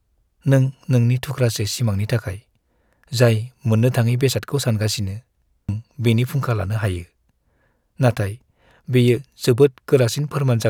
नों नोंनि थुख्रासे सिमांनि थाखाय जाय मोननो थाङै बेसादखौ सानगासिनो, बेनि फुंखा लानो हायो, नाथाय बेयो जोबोद गोरासिन फोरमान